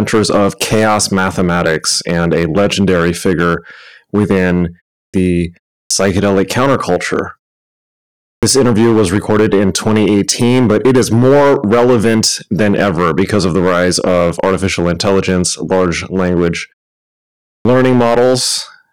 inventors of chaos mathematics and a legendary figure within the psychedelic counterculture. This interview was recorded in 2018, but it is more relevant than ever because of the rise of artificial intelligence, large language learning models,